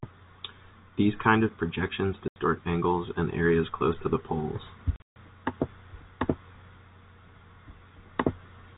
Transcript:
These kinds of projections distort angles and areas close to the poles.